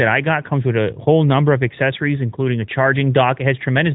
that I got comes with a whole number of accessories, including a charging dock. It has tremendous